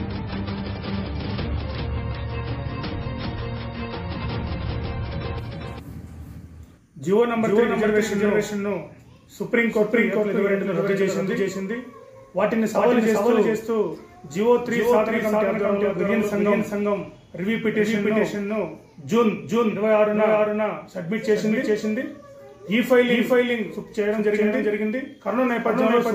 Jio number three రిజర్వేషన్ను supreme court April ఇరవై రెండున రద్దు చేసింది వాటిని సవాలు చేస్తూ జివో త్రీ సాధన కమిటీ ఆధ్వర్యంలో గిరిజన సంఘం రివ్యూ పిటిషన్ను జూన్ ఇరవై ఆరున సబ్మిట్ చేసింది ఈ ఫైలింగ్ చేయడం జరిగింది కరోనా